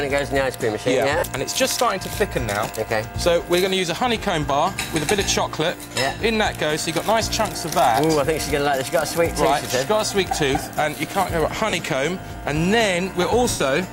it goes in the ice cream machine, yeah? yeah? And it's just starting to thicken now. Okay. So we're going to use a honeycomb bar with a bit of chocolate. Yeah. In that goes, so you've got nice chunks of that. Oh, I think she's going to like this. She's got a sweet tooth. Right, she's got a sweet tooth, and you can't go wrong. Honeycomb, and then we're also